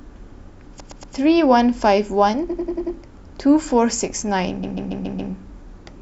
three one five one two four six nine